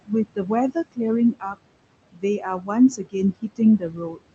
with the weather clearing up they are once again hitting the road